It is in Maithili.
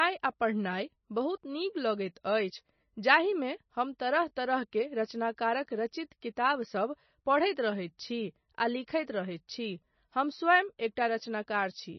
आ पढ़नाय बहुत नीक लगैत अछि जाहिमे हम तरह तरह के रचनाकारक रचित किताबसब पढ़ैत रहैत छी आ लिखैत रहैत छी, हम स्वयं एकटा रचनाकार छी।